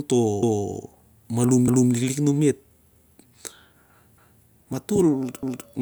ato